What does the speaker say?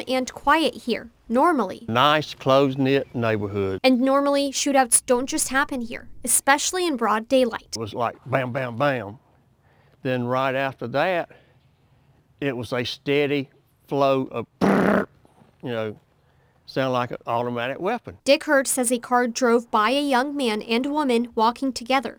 and quiet here, normally. Nice, close knit neighborhood. And normally, shootouts don't just happen here, especially in broad daylight. It was like bam, bam, bam. Then right after that, it was a steady flow of, you know, sound like an automatic weapon. Dick Hurd says a car drove by a young man and woman walking together.